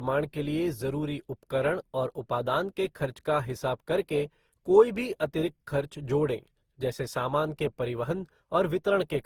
निर्माण के लिए ज़रूरी उपकरण और उपादान के खर्च का हिसाब करके कोई भी अतिरिक्त खर्च जोड़ें जैसे सामान के परिवहन और वितरण के